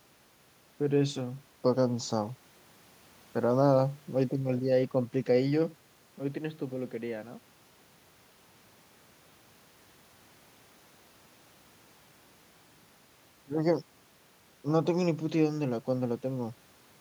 Pero eso, estoy cansado. Pero nada, hoy tengo el día ahí complicadillo. Hoy tienes tu peluquería, ¿no? Creo que no tengo ni puta idea dónde la, cuándo la tengo.